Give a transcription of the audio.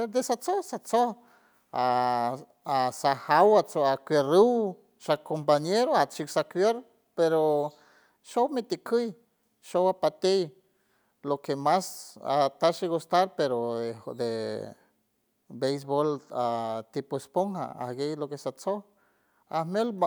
pues desatso a satso a asa jawuard akerriuw sha compañero at shi sakier pero show mi ti cuy shower apatey lo que mas atash shi gustar pero de de beisbol a tipo esponja aguey loque satso amel va